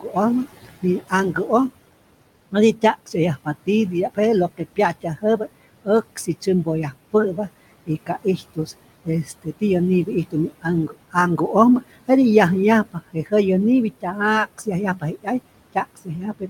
änhku'ojmä anhkä'oj, jetij tya'ks yajpa titiap, jete lo que pya'tyajäpä, äksi tzyämpoyajpä'pa y ka ijtus tiyä nipi ijtu anhkä anhkä'ojmä jetij yajyajpa, je jäyä nipi ty'ks yajyajpa, je 'yay tya'ks yajyajpa jiko nta